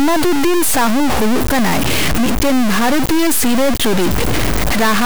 ᱤᱢᱟᱫᱩᱫᱽᱫᱤᱱ ᱥᱟᱦᱚ ᱦᱚᱭᱩᱜ ᱠᱟᱱᱟᱭ ᱢᱤᱫᱴᱟᱝ ᱵᱷᱟᱨᱚᱛᱤᱭᱚ ᱥᱤᱨᱟᱹ ᱪᱩᱨᱤᱛ, ᱨᱟᱦᱟ